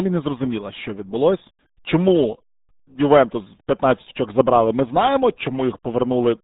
не зрозуміла, що відбулося. Чому Ювентус 15 очок забрали, ми знаємо. Чому їх повернули,